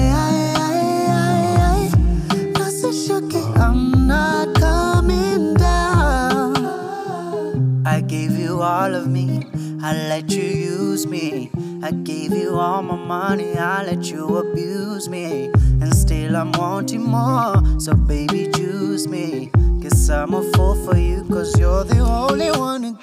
all of me. I let you use me. I gave you all my money. I let you abuse me. And still I'm wanting more. So baby, choose me. Guess I'm a fool for you. Cause you're the only one who